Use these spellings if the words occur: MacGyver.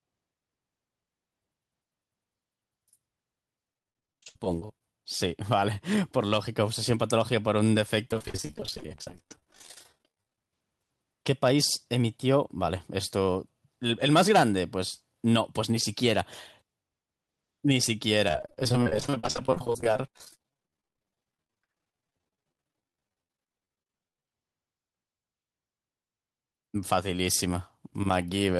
Supongo. Sí, vale. Por lógica, obsesión patológica por un defecto físico. Sí, exacto. ¿Qué país emitió? Vale, esto. ¿El el más grande? Pues no, pues ni siquiera. Ni siquiera. Eso me, eso me pasa por juzgar. Facilísima. MacGyver.